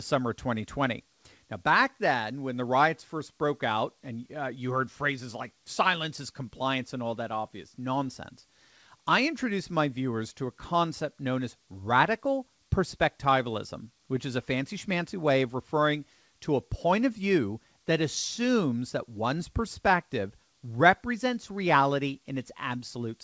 summer of 2020. Now, back then, when the riots first broke out, and uh, you heard phrases like silence is compliance and all that obvious nonsense, I introduce my viewers to a concept known as radical perspectivalism, which is a fancy schmancy way of referring to a point of view that assumes that one's perspective represents reality in its absolute